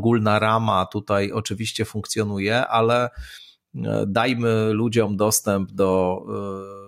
ogólna rama tutaj oczywiście funkcjonuje, ale dajmy ludziom dostęp do